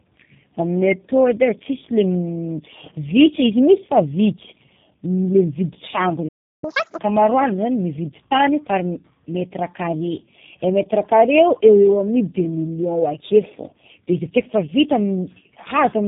Aminay atô edy e tsisy le vitsy izy misy fa vitsy le mividy tragno regny fa ankamaroagny zagny de mividy tany par metre carré, un metre carré eoeo amy deux million ake fôgna izy ake fa vita, azo